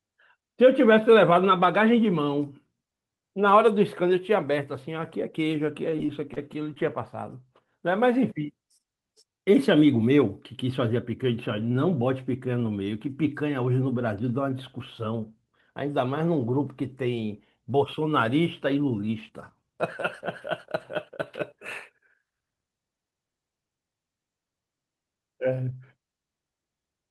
Se eu tivesse levado na bagagem de mão, na hora do escândalo eu tinha aberto assim, ó, aqui é queijo, aqui é isso, aqui é aquilo, e tinha passado. Né? Mas enfim, esse amigo meu que quis fazer a picanha, disse, olha, não bote picanha no meio, que picanha hoje no Brasil dá uma discussão. Ainda mais num grupo que tem bolsonarista e lulista. É,